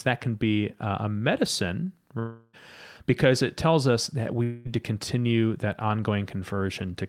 that can be uh, a medicine, Because it tells us that we need to continue that ongoing conversion to